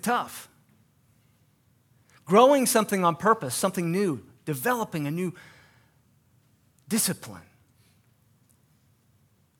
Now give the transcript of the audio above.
tough. Growing something on purpose, something new, developing a new discipline,